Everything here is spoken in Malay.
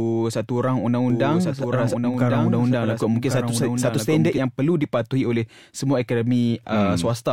satu orang undang-undang bukan orang undang-undang lah kot, mungkin satu satu standard yang perlu dipatuhi oleh semua akademi uh, hmm. uh, swasta